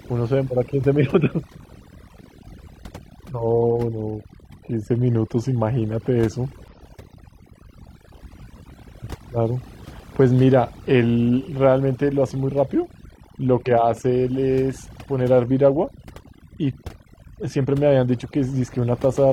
uno se demora quince minutos. No, no, 15 minutos, imagínate eso, claro. Pues mira, él realmente lo hace muy rápido, lo que hace él es poner a hervir agua y Siempre me habían dicho que es dizque una taza de